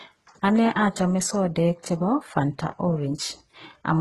Ane achame sodek chebo Fanta Orange amun